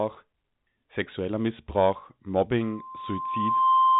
sexueller Missbrauch, Mobbing, Suizid